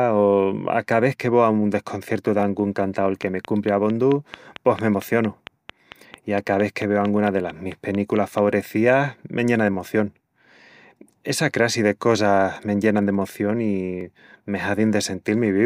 o a ca ves que vo a un desconciertu d'angun cantaol que me cumpri abondu.., pos m'emocionu. I a ca ves que veu anguna delas mis penículas favorecías, m'enllena de emoción. Essa crassi de cosas m'enllenan de emoción i me hazin de sentil-mi